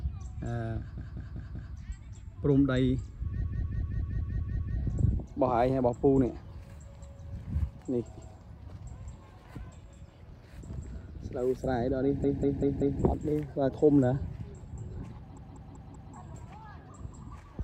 អឺព្រំដីរបស់ឯងហើយរបស់ពូនេះនេះស្រូវស្រែដល់នេះអត់នេះស្រែធំណា